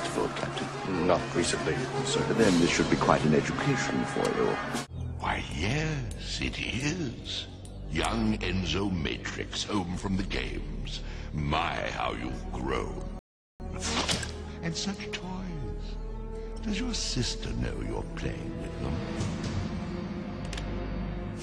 Captain? Not recently, sir. Then this should be quite an education for you. Why, yes, it is. Young Enzo Matrix, home from the games. My, how you've grown. And such toys. Does your sister know you're playing with them?